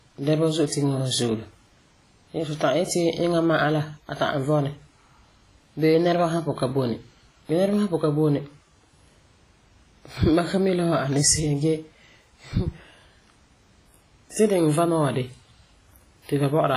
nɛreba zo'e tiŋa wa zuola. Tu ta'am yeti eŋa ma'a la a ta'am vɔi ni bee nɛreba san pugum ka boi ni. Nɛreba san pugum ka boi ni mam ka mi la wan ani se'em ge tu diŋe vɔna wa de, tu vɔi bɔ'ɔra